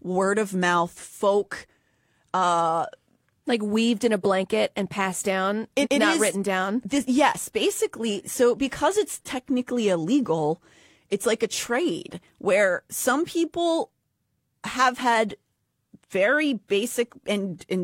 word of mouth, folk. Uh, like weaved in a blanket and passed down, it not is, written down. This, yes, basically. So because it's technically illegal, it's like a trade where some people have had very basic and, and